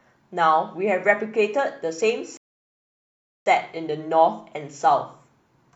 now we have replicated the same set in the north and south